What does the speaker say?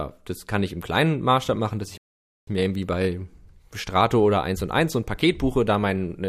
Das kann ich im kleinen Maßstab machen, dass ich mir irgendwie bei Strato oder 1 und 1 so ein Paket buche, da meine